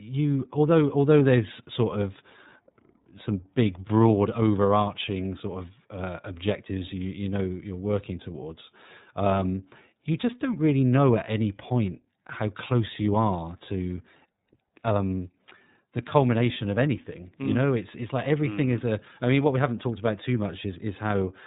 you although although there's sort of some big broad overarching sort of uh, objectives you you know you're working towards, um, you just don't really know at any point how close you are to um, the culmination of anything. Mm. You know, it's it's like everything mm. is a. I mean, what we haven't talked about too much is is how